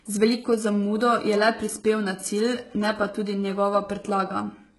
Z veliko zamudo je le prispel na cilj, ne pa tudi njegova prtljaga.